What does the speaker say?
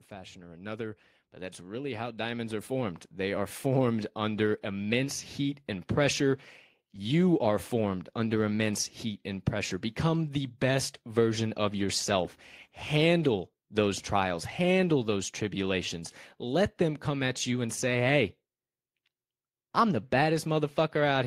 fashion or another, but that's really how diamonds are formed. They are formed under immense heat and pressure. You are formed under immense heat and pressure. Become the best version of yourself. Handle those trials, handle those tribulations. Let them come at you and say, hey, I'm the baddest motherfucker out